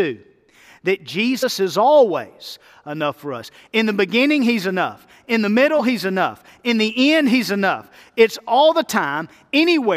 2 that Jesus is always enough for us. In the beginning, He's enough. In the middle, He's enough. In the end, He's enough. It's all the time, anywhere,